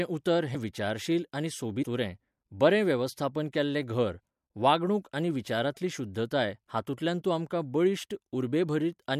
उतर हे विचारशील आनी सोबीत अस्तुरे, बरें वेवस्थापन केल्लें घर, वागणूक आनी विचारांतली शुध्दताय हातूंतल्यान तूं आमकां बळिश्ट, उर्बेभरीत आनी